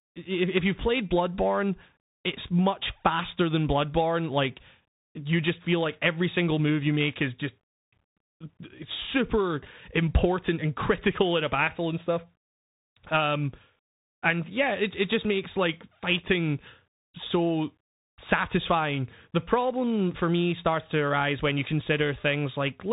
if if you've played Bloodborne, it's much faster than Bloodborne. Like you just feel like every single move you make is just super important and critical in a battle and stuff. Um, and yeah, it it just makes like fighting so satisfying. The problem for me starts to arise when you consider things like